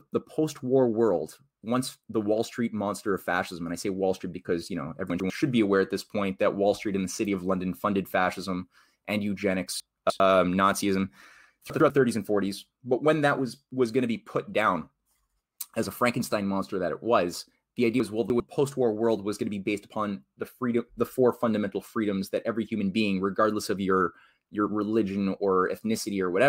the post-war world, once the Wall Street monster of fascism, and I say Wall Street because, you know, everyone should be aware at this point that Wall Street and the city of London funded fascism and eugenics, um, Nazism throughout the 30s and 40s. But when that was was going to be put down as a Frankenstein monster that it was, the idea was well the post-war world was going to be based upon the freedom the four fundamental freedoms that every human being regardless of your your religion or ethnicity or